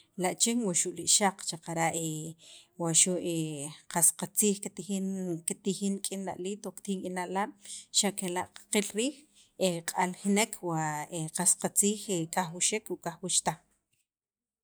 li achen wuxu' li ixaq xaqara' wa xu' qas qatzij kitij rik'in li aliit o kitijin rik'in li alaab' xa kela' qil riij kiq'ljinek wa qas qatzij kajwixek o kajwixtaj